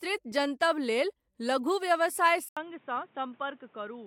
जनतब लेल, लघु व्यवसाय सङ्घसँ सम्पर्क करू।